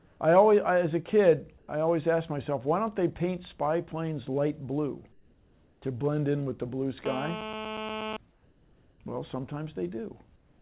I always, I, as a kid, I always asked myself, why don't they paint spy planes light blue to blend in with the blue sky? Well, sometimes they do.